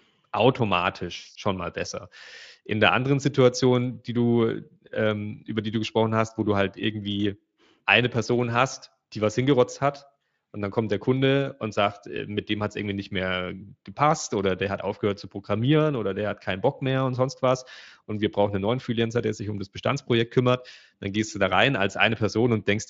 automatisch schon mal besser. In der anderen Situation, die du, ähm, über die du gesprochen hast, wo du halt irgendwie eine Person hast, die was hingerotzt hat und dann kommt der Kunde und sagt, äh, mit dem hat es irgendwie nicht mehr gepasst oder der hat aufgehört zu programmieren oder der hat keinen Bock mehr und sonst was. Und wir brauchen einen neuen Freelancer, der sich um das Bestandsprojekt kümmert. Dann gehst du da rein als eine Person und denkst